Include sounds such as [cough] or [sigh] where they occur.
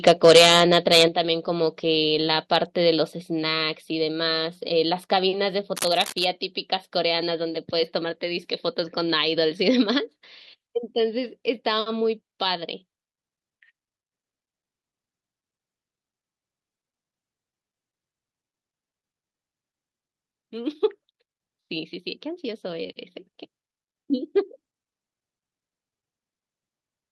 coreana, traían también como que la parte de los snacks y demás, eh, las cabinas de fotografía típicas coreanas donde puedes tomarte disque fotos con idols y [laughs] demás. Entonces estaba muy padre. [laughs] Sí, sí, sí, qué ansioso eres. ¿eh? ¿Qué? [laughs]